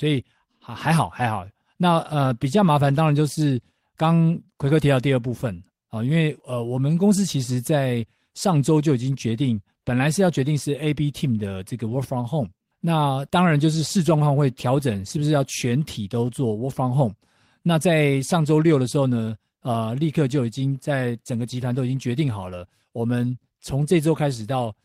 所以还还好还好。那呃，比较麻烦当然就是刚奎哥提到第二部分啊，因为呃，我们公司其实，在上周就已经决定，本来是要决定是 A B Team 的这个 Work From Home。那当然就是视状况会调整，是不是要全体都做 work from home？那在上周六的时候呢，呃，立刻就已经在整个集团都已经决定好了，我们从这周开始到